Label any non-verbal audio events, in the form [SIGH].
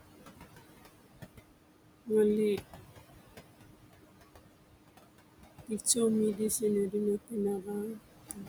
[HESITATION] ngali tsotso mi di siin xa di no tinaxa ngali